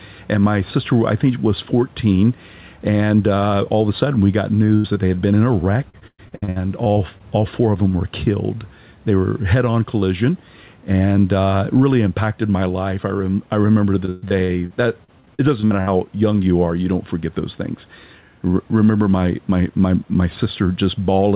And my sister, I think, was 14. And uh, all of a sudden, we got news that they had been in a wreck, and all all four of them were killed. They were head-on collision, and uh, really impacted my life. I rem- I remember to this day that it doesn't matter how young you are, you don't forget those things remember my, my, my, my sister just bawling